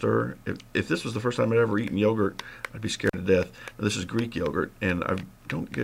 stir. If, if this was the first time I'd ever eaten yogurt, I'd be scared to death. Now, this is Greek yogurt, and I don't get